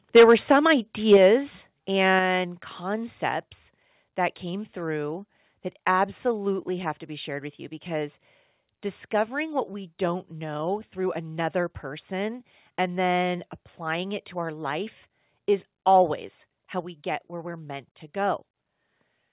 There were some ideas and concepts that came through that absolutely have to be shared with you because discovering what we don't know through another person and then applying it to our life is always how we get where we're meant to go.